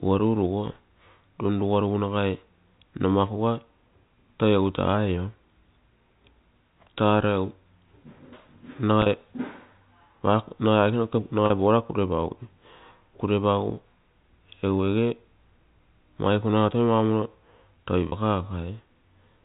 woruu rugo, runrugorugu nagai numakuga toi egu taaio, taro egu nagai aike noke, nagai puara kurepagui, kurepagu egu ege maikuna gotoi maumoro toipakakai.